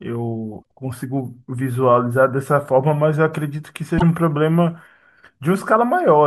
eu consigo visualizar dessa forma, mas eu acredito que seja um problema De uma escala maior,